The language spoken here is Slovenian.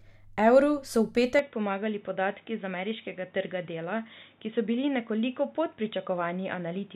Evru so v petek pomagali podatki z ameriškega trga dela, ki so bili nekoliko pod pričakovanji analitikov.